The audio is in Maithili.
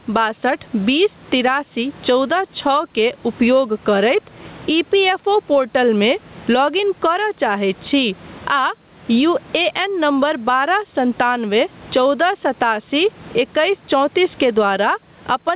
बासठ बीस तिरासी चौदह छओ के उपयोग करैत ईपीएफओ पोर्टलमे लॉग इन करय चाहैत छी आ यूएएन नम्बर बारह सन्तानवे चौदह सतासी एकैस चौंतिस के द्वारा अपन